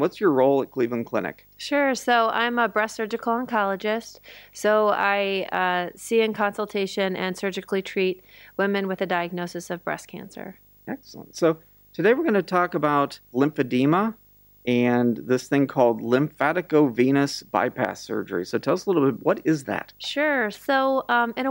What's your role at Cleveland Clinic? Sure. So, I'm a breast surgical oncologist. So, I uh, see in consultation and surgically treat women with a diagnosis of breast cancer. Excellent. So, today we're going to talk about lymphedema and this thing called lymphaticovenous bypass surgery. So tell us a little bit, what is that? Sure. So, um, in a